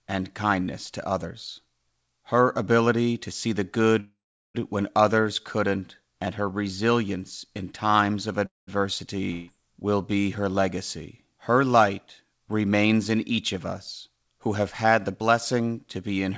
and kindness to others. Her ability to see the good when others couldn't and her resilience in times of adversity will be her legacy. Her light remains in each of us who have had the blessing to be in